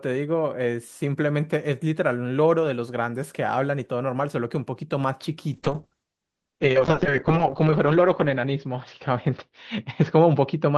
te digo, es simplemente, es literal un loro de los grandes que hablan y todo normal, solo que un poquito más chiquito Eh, o sea, se ve como, como si fuera un loro con enanismo, básicamente. Es como un poquito